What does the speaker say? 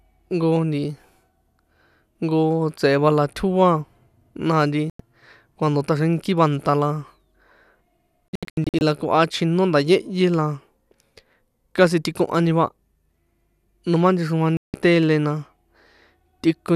nko nti nko tse̱e va la tjóá naa, ti cuando taxrenki va nta̱ la ya ke ntihi la kohya chjino nta̱ yéhyé la, casi tikohani va, noma nchexroani tele na tꞌikoni